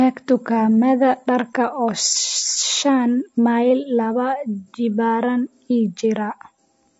sheeg dukaamada darka oo shan mayl laba jibaaran ii jira